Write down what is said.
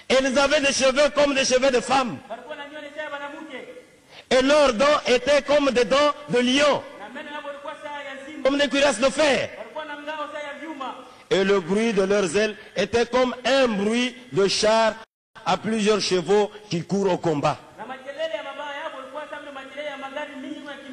Elles avaient des cheveux comme des cheveux de femmes. Et leurs dents étaient comme des dents de lion. comme des cuirasses de fer. Et le bruit de leurs ailes était comme un bruit de char à plusieurs chevaux qui courent au combat.